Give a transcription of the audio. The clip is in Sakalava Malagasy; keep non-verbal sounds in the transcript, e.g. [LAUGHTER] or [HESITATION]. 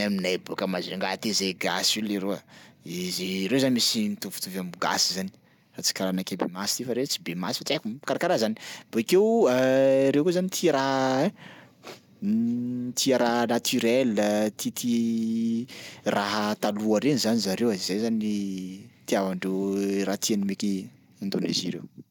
aminay bôka Majunga ty zay gasy io leroa, izy reo zany misy mitovitovy am'gasy zany, fa tsy karaha anakay be maso ty fa reo tsy be maso fa tsy haiko, karakaraha zany. Bakeo [HESITATION] reo koa zany tia raha ein [NOISE] [HESITATION] tia raha naturel tiatia raha taloha reny zany zareo e zay zany ny itiavandreo raha tian'ny meki- Indonezia reo.